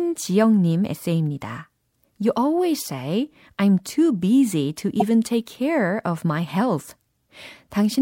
신지영님 에세이입니다. You always say I'm too busy to even take care of my health. 당신은